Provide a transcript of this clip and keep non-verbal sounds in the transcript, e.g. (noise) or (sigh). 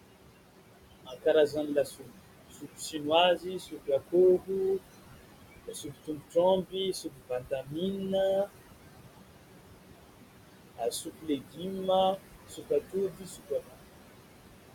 (noise) A karazany lasopy: sopy chinoise, sopy akôho, lasopy tôngotr'omby, sopy van-tan mine, a sopy legioma, sopy atody, sopy akôho.